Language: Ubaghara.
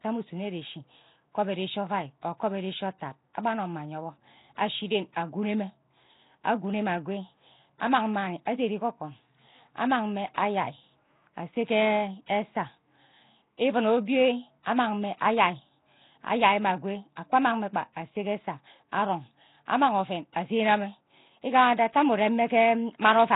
ovume ure eshi cup eresh ovoi or cup ereshi adat amang mme ashi ren aguno mme aguro mme akwe amang mmani aderi ge okwon among mme ayen ase get esa ivin obie annang mme ayai akwa amang mme gba ase ke ase arong annang oven asene mme ngian ate amme urem mme ke mani ovak